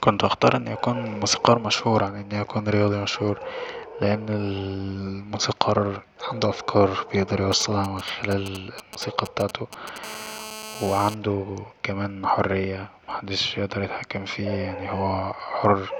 كنت هختار اني أكون موسيقار مشهور عن أني اكون رياضي مشهور لأن ال موسيقار عنده أفكار بيقدر يوصلها من خلال الموسيقى بتاعته وعنده كمان حرية محدش يقدر يتحكم فيه يعني هو حر